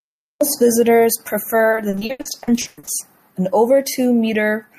Most visitors prefer the nearest entrance, an over-two-meter-high